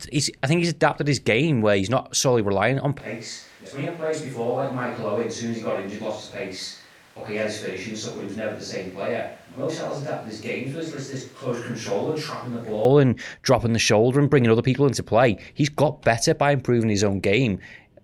he's, I think he's adapted his game where he's not solely reliant on pace. Yeah. So many players before, like Michael Owen, as soon as he got injured, lost his pace. Okay, he had his finishing stuff, but he was never the same player. No. Mo Salah's adapted his game, so it's this close control and trapping the ball and dropping the shoulder and bringing other people into play. He's got better by improving his own game